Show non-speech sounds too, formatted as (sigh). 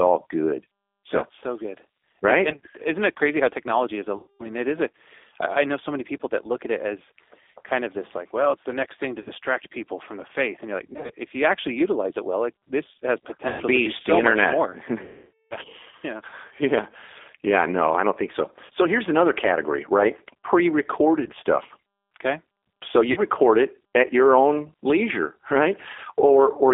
all good so that's so good right and, isn't it crazy how technology is a it is a i know so many people that look at it as kind of this like well it's the next thing to distract people from the faith and you're like no if you actually utilize it well like this has potential the beast, to be so the internet. much more (laughs) yeah (laughs) yeah yeah, no, I don't think so. So here's another category, right? Pre recorded stuff. Okay. So you record it at your own leisure, (laughs) right? Or or